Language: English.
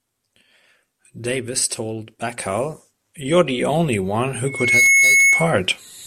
Davis told Bacall, You're the only one who could have played the part.